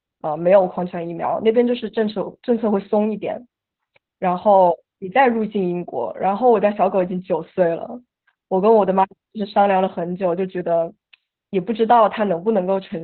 啊、呃没有狂犬疫苗，那边就是政策政策会松一点，然后你再入境英国，然后我家小狗已经九岁了。就是商量了很久，就觉得也不知道他能不能够承